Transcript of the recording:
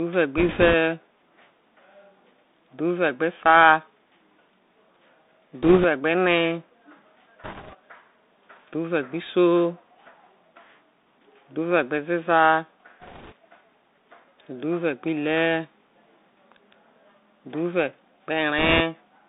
vegbive udhuve gbesa udhuve gbene udhu ve gbe iso udhuvegbezeza udhu ve gbe ile udhu